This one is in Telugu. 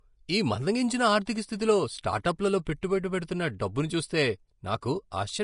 ఈ మందగించిన ఆర్థిక స్థితిలో స్టార్టప్లలో పెట్టుబడి పెడుతున్న డబ్బును చూస్తే నాకు ఆశ్చర్యం